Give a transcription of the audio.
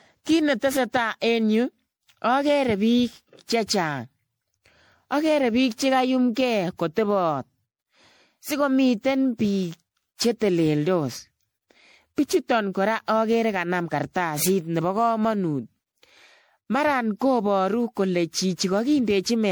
Kiy netesetai en yu, akere biik chechang. Akere biik chekaiumkey kotebot. Sikomiten biik che teleldos. Bichuton kora akere kanam kartasit nebo komonut. Mara koboru kole chichi kakindechi